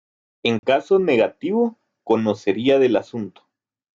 En caso negativo conocería del asunto,